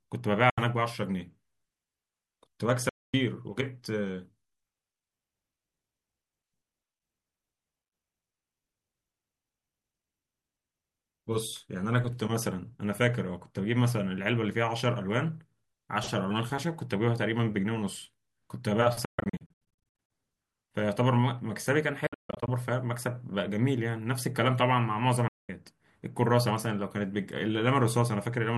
كنت ببيعها هناك ب 10 جنيه كنت بكسب كتير وجبت بص يعني انا كنت مثلا انا فاكر اه كنت بجيب مثلا العلبه اللي فيها 10 الوان 10 الوان خشب كنت بجيبها تقريبا بجنيه ونص كنت ببيعها ب 7 فيعتبر م- مكسبي كان حلو يعتبر فاهم مكسب بقى جميل يعني نفس الكلام طبعا مع معظم الحاجات الكراسة مثلا لو كانت بج... القلم الرصاص أنا فاكر القلم